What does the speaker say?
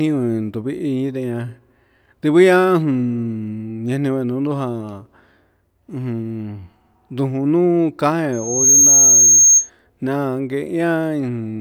ñuntuvid, inde'a tuvian ñani nduku jan ujun ndukunu ka'a he nrioda nake ihán un